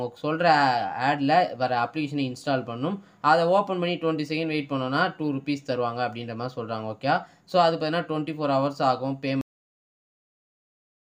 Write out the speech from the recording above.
அவங்க சொல்கிற ஆடில் வர அப்ளிகேஷனை இன்ஸ்டால் பண்ணும் அதை ஓப்பன் பண்ணி டுவெண்ட்டி செகண்ட் வெயிட் பண்ணோன்னா டூ ருபீஸ் தருவாங்க அப்படின்ற மாதிரி சொல்கிறாங்க ஓகே ஸோ அது பார்த்தீங்கன்னா டுவெண்ட்டி ஃபோர் ஹவர்ஸ் ஆகும் பேமெண்ட்